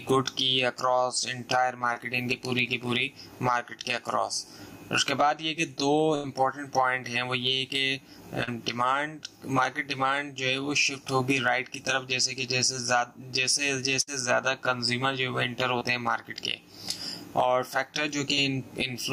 good की across entire market इनकी पूरी की पूरी मार्केट के अक्रॉस उसके बाद ये कि दो इम्पोर्टेंट पॉइंट हैं वो ये कि डिमांड मार्केट डिमांड जो है वो शिफ्ट होगी राइट की तरफ जैसे कि जैसे जैसे जैसे ज़्यादा कंज्यूमर जो है वो इंटर होते हैं मार्केट के और फैक्टर जो कि इन्फ्लुएंस